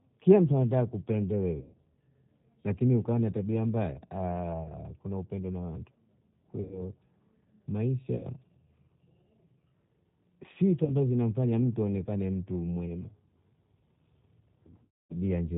nkye mtu anataka akupende wewe lakini ukawa na tabia mbaya huna upendo na watu, kwa hiyo maisha sifa ambazo zinamafanya mtu aonekane mtu mwema tabia